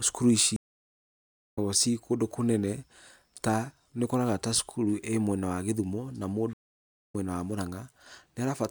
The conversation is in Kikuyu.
cukuru ici cikoragwo ciĩ kũndũ kũnene ta nĩ ũkoraga cukuru ĩmwena wa gĩthumo na mũndũ mwena wa Mũrang'a, nĩ arabatara